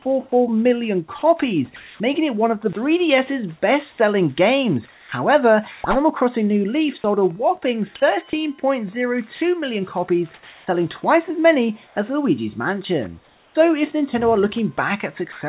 million copies, making it one of the 3DS's best-selling games. However, Animal Crossing New Leaf sold a whopping 13.02 2 million copies, selling twice as many as Luigi's Mansion. So if Nintendo are looking back at successful